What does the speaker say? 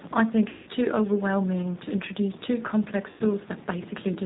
I think too overwhelming to introduce two complex tools that basically do